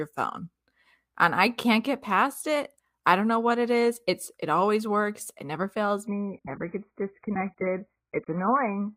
your phone. And I can't get past it. I don't know what it is. It's it always works. It never fails me. It never gets disconnected. It's annoying.